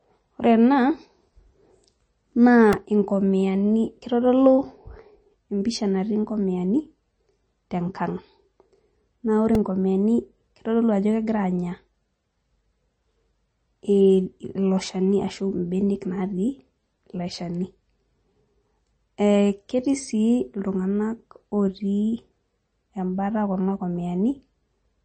Ore ena naa inkomiyani kitodolu empisha natii inkomiyani tenkang naa ore inkomiyani naa kitodolu ajo kegira anya eh ilo shani ashu imbenek natii ilo shani eh ketii sii iltung'anak otii embata kuna komiyani